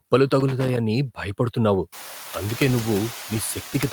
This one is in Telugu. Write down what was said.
దెబ్బలు తగులుతాయని భయపడుతున్నావు, అందుకే నువ్వు నీ శక్తికి